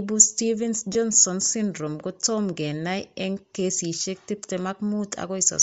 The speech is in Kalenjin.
Stevens Johson syndrome kotom kenai eng' kesisiek tiptem ak muut akoi